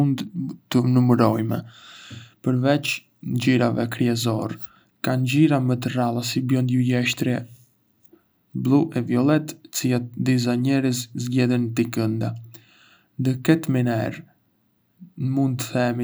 mund të numërojmë. Përveç ngjyrave kryesore, ka ngjyra më të rralla si biond luleshtrye, blu e violet, të cilat disa njerëz zgjedhin t'i kendë. Ndë këtë mënyrë, mund të themi